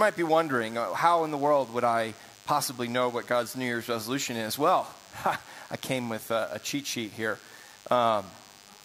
might be wondering uh, how in the world would I possibly know what God's New Year's resolution is? Well, ha, I came with a, a cheat sheet here. Um,